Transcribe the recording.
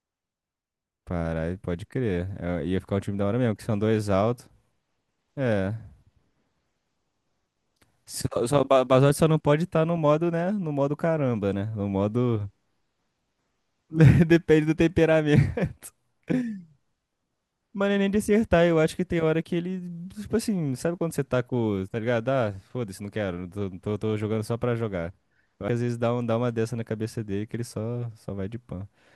Caralho, pode crer. É, ia ficar um time da hora mesmo, que são dois altos. É. Só, só, ba- Basote só não pode estar no modo, né? No modo caramba, né? No modo. Depende do temperamento. Mas é nem de acertar, eu acho que tem hora que ele. Tipo assim, sabe quando você tá com. Tá ligado? Ah, foda-se, não quero. Tô, tô, tô jogando só pra jogar. Eu que às vezes dá, um, dá uma dessa na cabeça dele que ele só, só vai de pan.